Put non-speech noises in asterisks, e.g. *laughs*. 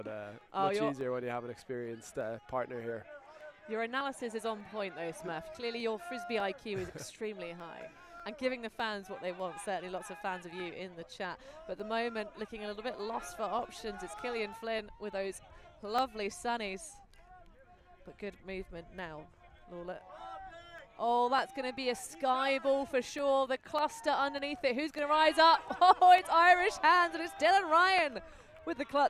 uh, oh, much easier when you have an experienced uh, partner here. Your analysis is on point, though, Smurf. Clearly, your frisbee IQ is *laughs* extremely high. And giving the fans what they want. Certainly, lots of fans of you in the chat. But at the moment, looking a little bit lost for options, it's Killian Flynn with those lovely sunnies. But good movement now, Lawler. Oh, that's going to be a sky ball for sure. The cluster underneath it. Who's going to rise up? *laughs* Oh, it's Irish hands, and it's Dylan Ryan with the clutch